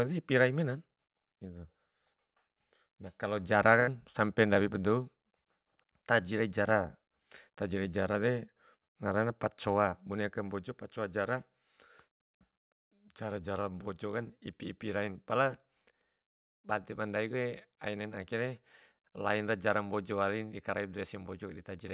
ni, ipi rai menan. Kalo jara kan sampe ndawi ba dou taji rai jara, taji rai jarare ngarana pacoa, bune aka mbojo pacoa jara, pacoa jara aka mbojokan ipi ipi rain, pala bade ba ndaikure aina akere laina jara dou mbojo wali di karai dou ese mbojo wali di taji